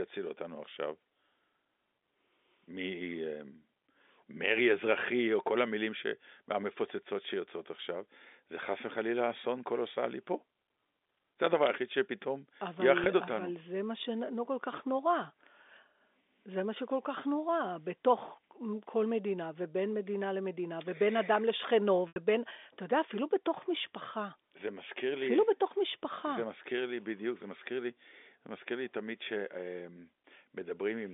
שיציל אותנו עכשיו מ... מרי אזרחי, או כל המילים ש... המפוצצות שיוצאות עכשיו, זה חס וחלילה אסון קולוסלי פה. זה הדבר היחיד שפתאום אבל, יאחד אותנו. אבל זה מה שלא כל כך נורא. זה מה שכל כך נורא, בתוך כל מדינה, ובין מדינה למדינה, ובין אדם לשכנו, ובין, אתה יודע, אפילו בתוך משפחה. זה מזכיר לי... אפילו בתוך משפחה. זה מזכיר לי, בדיוק, זה מזכיר לי, זה מזכיר לי תמיד ש... אה, מדברים עם